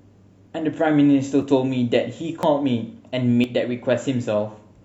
and the Prime Minister told me that he called me and made that request himself